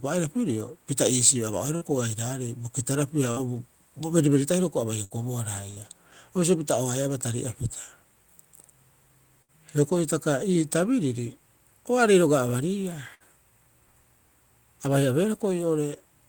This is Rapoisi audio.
aira pirio pita iisio aba'oehara hioko'i airaarei bo kitarapiu haia oo bo beriberi tahiro a bai hokobohara haia. Bisio pita o haeaaba tari'apita. Hioko'i hitaka ii tabiriri o aarei roga'a abariia. A bai abeehara hioko'i oo'ore